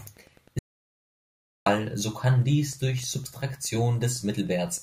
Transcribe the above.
Fall, so kann dies durch Subtraktion des Mittelwerts